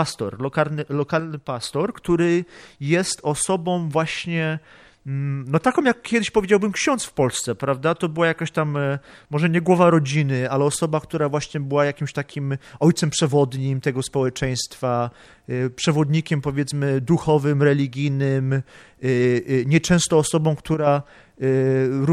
pastor, lokalny, lokalny pastor, który jest osobą właśnie Mm, no taką jak kiedyś powiedziałbym ksiądz w Polsce, prawda? To była jakaś tam, e, może nie głowa rodziny, ale osoba, która właśnie była jakimś takim ojcem przewodnim tego społeczeństwa, e, przewodnikiem powiedzmy duchowym, religijnym, e, nieczęsto osobą, która